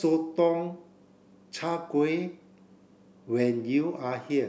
Sotong Char Kway when you are here